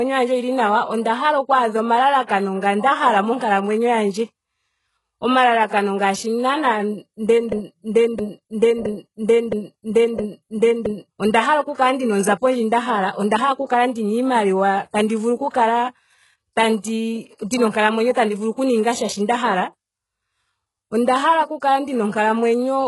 yandje oyili nawa. onda hala okwaadha omalalakano nga nda hala monkalamwenyo yandje. Omalalakano ngaashi naana nda onda hala oku kala ndina onzapo ndji nda hala. onda hala oku kala ndina iimaliwa. tandi vulu oku kala tandi. ndina onkalamwenyo tandi vulu oku ninga sha shoka nda hala. onda hala kukala ndina onkalamwenyo